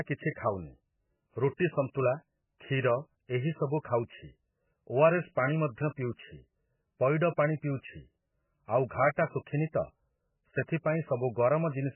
କିଛି ଖାଉନି, ରୁଟି ସନ୍ତୁଳା, କ୍ଷୀର ଏହି ସବୁ ଖାଉଛି, ଓଆର୍‌ଏସ୍ ପାଣି ମଧ୍ୟ ପିଉଛି, ପଇଡ଼ ପାଣି ପିଉଛି । ଆଉ ଘା ଟା ଶୁଖିନି ତ, ସେଥି ପାଇଁ ସବୁ ଗରମ ଜିନିଷ